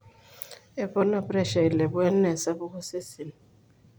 epona pressure ailepu enaa esapuko osesen